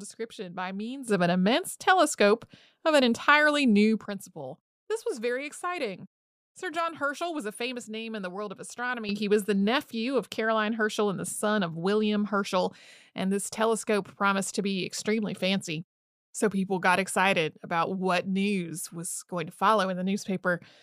description by means of an immense telescope of an entirely new principle. This was very exciting. Sir John Herschel was a famous name in the world of astronomy. He was the nephew of Caroline Herschel and the son of William Herschel, and this telescope promised to be extremely fancy. So people got excited about what news was going to follow in the newspaper.